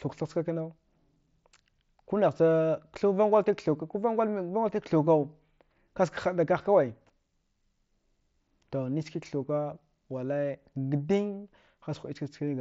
kthukthag skakkna kunahcha kthu vangal titkwa kthuka ko vangal mi ko vangaltitkwa kthukau kaska haɗda kagh kawai to nichski kthuka wallai gding hazz huɗi chka chkani